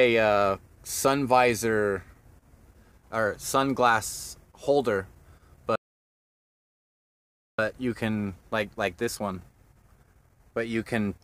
a uh, sun visor or sunglass holder, but you can like like this one, but you can